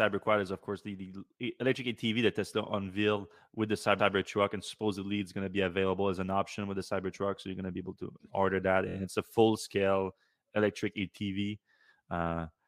CyberQuad is of course the, the electric ATV that Tesla unveiled with the Cybertruck, and supposedly it's going to be available as an option with the Cybertruck. So you're going to be able to order that, and it's a full scale electric ATV. Uh, uh,